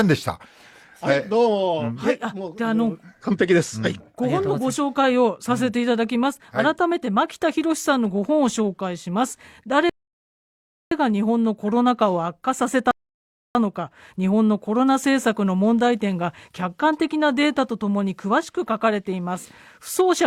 んでした。はい、どうも、はい、あ、もう、あの、完璧です。はい、ご本のご紹介をさせていただきます。うん、改めて、牧田博さんのご本を紹介します。誰が日本のコロナ禍を悪化させたのか、日本のコロナ政策の問題点が客観的なデータとともに詳しく書かれています。不走者